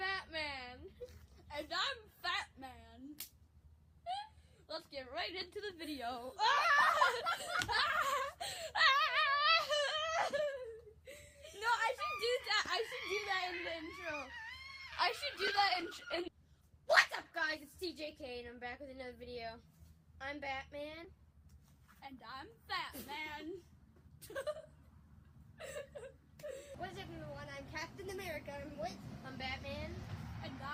right into the video. no, I should do that. I should do that in the intro. I should do that in. in What's up, guys? It's DJK, and I'm back with another video. I'm Batman. And I'm Batman. What's up, everyone? I'm Captain America. I'm with. I'm Batman. And